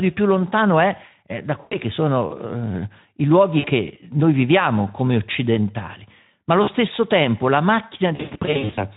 di più lontano è eh, da che sono eh, i luoghi che noi viviamo come occidentali. Ma allo stesso tempo la macchina di ripresa,